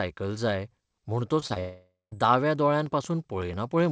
cycle जाय म्हूण तो दाव्या दोळ्यान पासून पळयना पळय